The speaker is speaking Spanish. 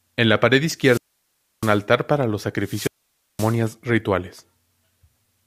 En la pared izquierda altar para los sacrificios rituales.